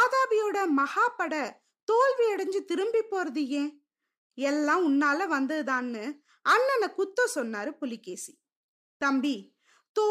வாதாபியோட மகா பட தோல்வி அடைஞ்சு திரும்பி போறது ஏன் எல்லாம் உன்னால வந்ததுதான்னு அண்ணனை குத்த சொன்னாரு புலிகேசி தம்பி